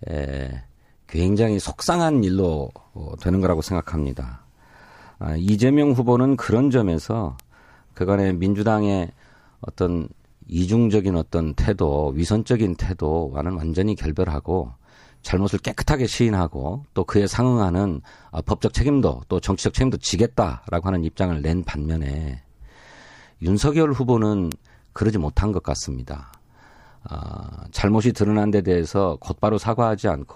예, 굉장히 속상한 일로 어, 되는 거라고 생각합니다. 아, 이재명 후보는 그런 점에서 그간의 민주당의 어떤 이중적인 어떤 태도, 위선적인 태도와는 완전히 결별하고 잘못을 깨끗하게 시인하고 또 그에 상응하는 아, 법적 책임도 또 정치적 책임도 지겠다라고 하는 입장을 낸 반면에 윤석열 후보는 그러지 못한 것 같습니다. 아, 잘못이 드러난 데 대해서 곧바로 사과하지 않고